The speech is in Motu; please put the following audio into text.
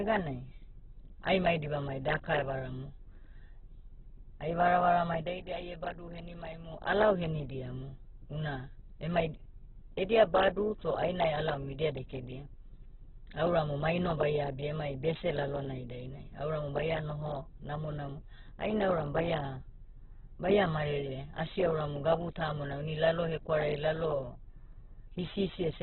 neganai, ai mai dibamai daka evaramu. Ai varavaramai daidia ai ebadu henimaimu alao henidiamu. Una, emai, edia badu toh ainai alaom idia dekedia. Auramu maino baia abi emai bese lalonai dainai. Auramu baia noho, namonamo. Ainauram baia- baia marere, asi auramu gabu tamona. Uni lalo hekwarai lalo, hisisi ese